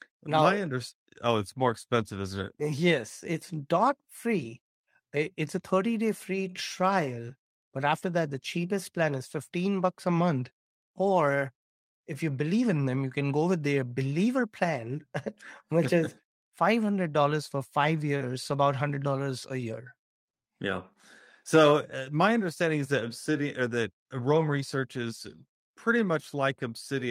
Now, My under- oh, it's more expensive, isn't it? Eh, yes, it's not free. Eh, it's a 30 day free trial, but after that, the cheapest plan is 15 bucks a month. Or if you believe in them, you can go with their believer plan, which is $500 for five years, about $100 a year. Yeah. So uh, my understanding is that Obsidian or that Roam Research is pretty much like Obsidian,